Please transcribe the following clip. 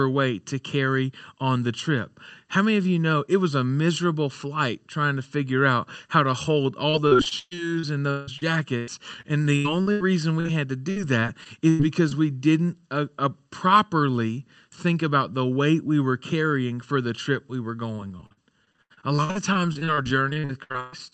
overweight to carry on the trip. How many of you know it was a miserable flight trying to figure out how to hold all those shoes and those jackets? And the only reason we had to do that is because we didn't uh, uh, properly think about the weight we were carrying for the trip we were going on. A lot of times in our journey with Christ,